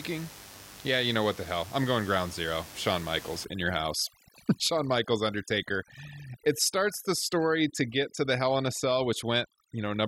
speaking. Yeah, you know what the hell. I'm going ground zero. Shawn Michaels in your house. Shawn Michaels Undertaker. It starts the story to get to the Hell in a Cell, which went, you know, number